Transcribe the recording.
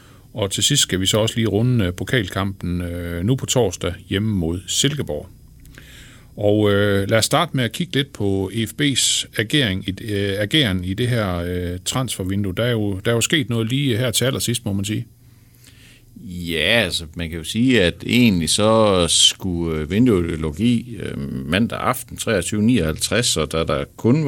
og til sidst skal vi så også lige runde øh, pokalkampen øh, nu på torsdag hjemme mod Silkeborg. Og øh, lad os starte med at kigge lidt på EFB's agering, et, øh, ageren i det her øh, transfervindue. Der er, jo, der er jo sket noget lige her til allersidst, må man sige. Ja, altså man kan jo sige, at egentlig så skulle øh, vinduet lukke øh, mandag aften 23.59, og da der kun